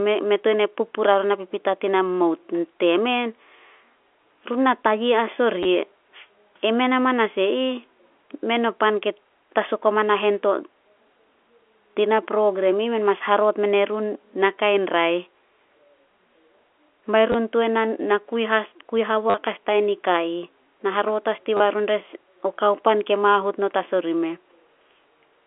mei tuan e pup puria run na pipita tina mou temen, run na tayia as oria. E men amanas e ih, men o pan ke tasok oma nahen tina progrem i ih, men mas haroot mene run nakai raeh. Bai run tuan kui haboak as dia nika i ih. Na haroot as diba run o kao pan ke mahut not as ori meh.